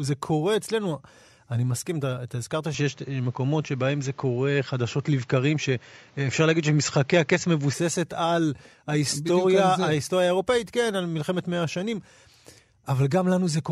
זה קורה אצלנו. אני מסכים, אתה, אתה הזכרת שיש מקומות שבהם זה קורה חדשות לבקרים, שאפשר להגיד שמשחקי הכס מבוססת על ההיסטוריה, על ההיסטוריה האירופאית, כן, על מלחמת מאה השנים. אבל גם לנו זה